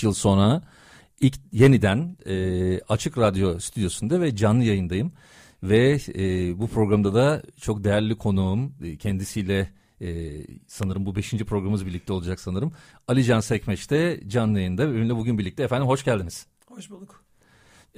yıl sonra ilk, yeniden e, Açık Radyo stüdyosunda ve canlı yayındayım. Ve e, bu programda da çok değerli konuğum e, kendisiyle e, sanırım bu beşinci programımız birlikte olacak sanırım. Ali Can Sekmeç de canlı yayında benimle bugün birlikte. Efendim hoş geldiniz. Hoş bulduk.